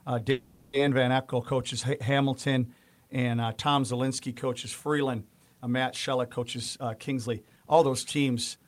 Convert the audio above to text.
Uh, Dan Van Eckel coaches H- Hamilton, and uh, Tom Zielinski coaches Freeland. Uh, Matt Shellick coaches uh, Kingsley. All those teams